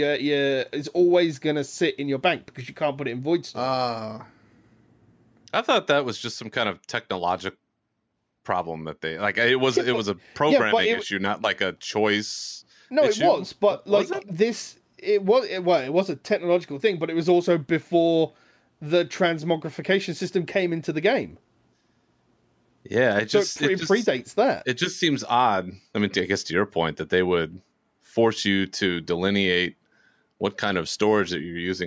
your your, is always gonna sit in your bank because you can't put it in void storage. Uh, I thought that was just some kind of technological problem that they like. It was yeah, it was a programming yeah, it, issue, not like a choice. No, issue. it was, but like this it was it, well, it was a technological thing, but it was also before the transmogrification system came into the game. Yeah, it so just, it, pre- it just, predates that. It just seems odd. I mean, I guess to your point that they would force you to delineate what kind of storage that you're using,